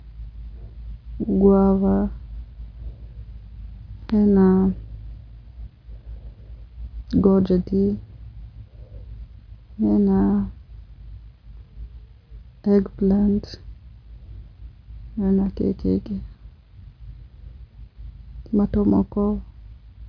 guava, hena conjeti, hena egg plant, hena kĩ kĩngĩ, matomoko,